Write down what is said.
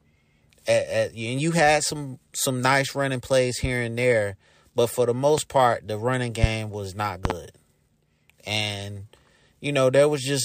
at, at, and you had some some nice running plays here and there, but for the most part, the running game was not good, and you know there was just